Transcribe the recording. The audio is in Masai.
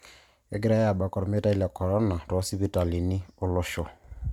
Kegirai aabak ormeitai le Corona to sipitalini o loshon